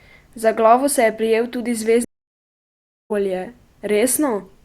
Za glavo se je prijel tudi zvezni okolje: "Resno?